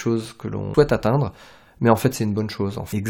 choses que l'on souhaite atteindre mais en fait, c'est une bonne chose. En fait,